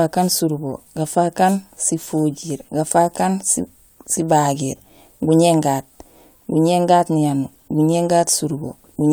aan futook surubo, gafaak aan futook sifojiir, gafaak aan futook sibagiir, gafaak aan guñéén, gafaak aan guñéén niyanuur, gafaak aan guñéén surubo, gafaak